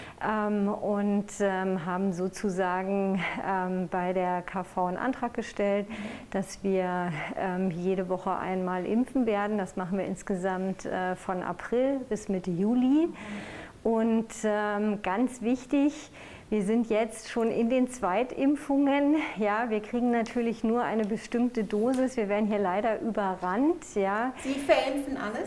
ähm, und ähm, haben sozusagen ähm, bei der KV einen Antrag gestellt vorgestellt, dass wir ähm, jede Woche einmal impfen werden. Das machen wir insgesamt äh, von April bis Mitte Juli. Und ähm, ganz wichtig, wir sind jetzt schon in den Zweitimpfungen. Ja, wir kriegen natürlich nur eine bestimmte Dosis. Wir werden hier leider überrannt. Ja. Sie verimpfen alles?